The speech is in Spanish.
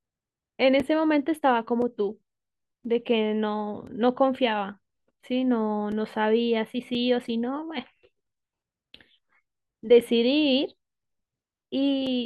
En ese momento estaba como tú, de que no, no confiaba, ¿sí? No, no sabía si sí o si no. Bueno, decidí ir y